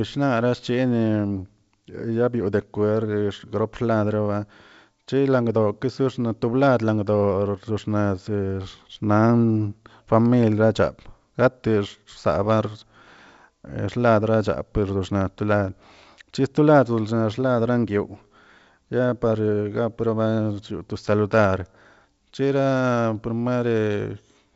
aschenen yabioꞌ de acuerd droplabreba cilangdo kesexnab wlag langdoꞌ yotoxnezi yex xnan famil lachat yatex saba ladra chap peroxna chistoladchnonanlxna ladran gyuw ya pare ngawrobe che to santar chera promere